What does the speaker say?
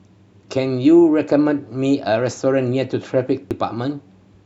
can you recommend me a restaurant near Traffic Department